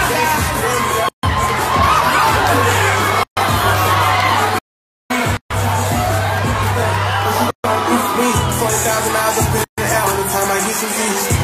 me. 40,000 miles up in the air Every time I get some G's.